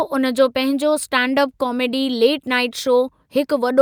उन जो पंहिंजो stand up comedy late night show हिकु वॾो